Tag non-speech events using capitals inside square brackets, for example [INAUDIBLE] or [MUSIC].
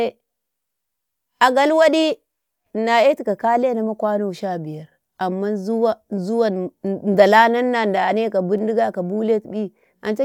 agali wadi na etuka kaleno ma kwano shabiyar amma zuwanne [HESITATION] Ndala nanna Ndane ka bindiga ka bulet ɓi anca